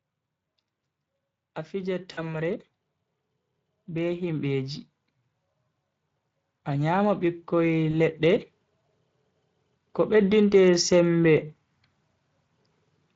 a fija tamre be himbeji, a nyama bikkoi ledde ko beddinte sembe